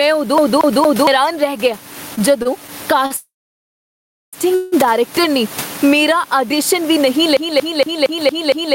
ਮੈਂ ਉਦੋਂ ਹੈਰਾਨ ਰਹਿ ਗਿਆ ਜਦੋਂ ਕਾਸਟਿੰਗ ਡਾਇਰੈਕਟਰ ਨੇ ਮੇਰਾ ਆਡੀਸ਼ਨ ਵੀ ਨਹੀਂ